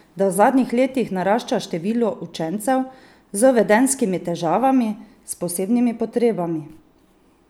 da v zadnjih letih narašča število učencev z vedenjskimi težavami, s posebnimi potrebami?